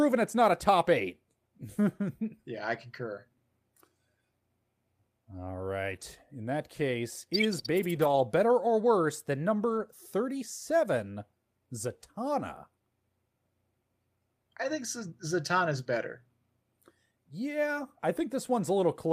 proven it's not a top eight. yeah, I concur. All right. In that case, is Baby Doll better or worse than number 37, Zatanna? I think Z- Zatanna's better. Yeah, I think this one's a little